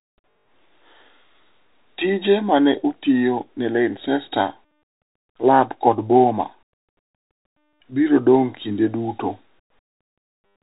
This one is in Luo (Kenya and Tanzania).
"""Tije mane otiyo ne Leicester - klab kod boma - biro idong'i kinde duto."""